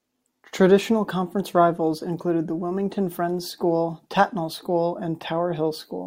Traditional conference rivals include the Wilmington Friends School, Tatnall School, and Tower Hill School.